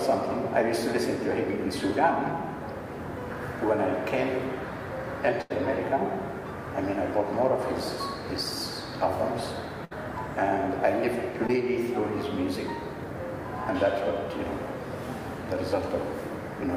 something. I used to listen to him in Sudan when I came, entered America. I mean, I bought more of his, his albums and I lived really through his music. And that's what, you know, the result of, you know,